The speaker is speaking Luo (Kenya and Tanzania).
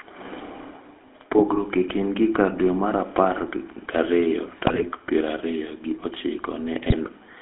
Pogruok e kindgi kar dwe mar Apar gi ariyo tarik pier ariyo gi ochiko ne en